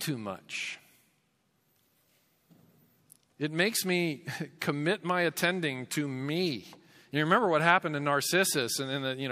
too much. It makes me commit my attending to me you remember what happened to Narcissus and in the, you